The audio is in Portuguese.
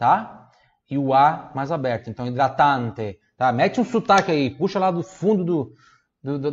tá? E o A mais aberto. Então hidratante, tá? Mete um sotaque aí, puxa lá do fundo do, do, do,